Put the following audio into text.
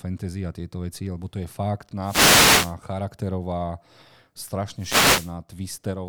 fantasy a tieto veci, lebo to je fakt napísaná, charakterová, strašne šialená, twisterová